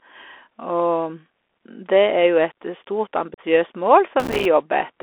Og det er jo et stort, ambisiøst mål som vi jobber etter.